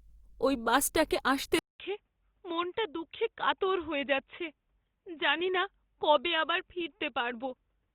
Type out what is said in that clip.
ওই বাসটাকে আসতে দেখে মনটা দুঃখে কাতর হয়ে যাচ্ছে। জানিনা কবে আবার ফিরতে পারব।